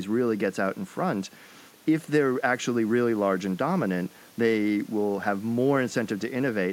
really gets out in front, if they're actually really large and dominant, they will have more incentive to innovate.